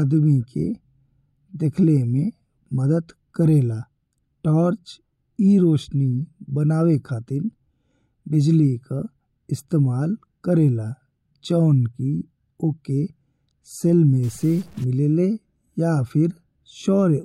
आदमी के देखले में मदद करे ला। टॉर्च ई रोशनी बनावे खातिर बिजली का इस्तेमाल करे ला, जौन की ओकर सेल में से मिलेला या फिर सौर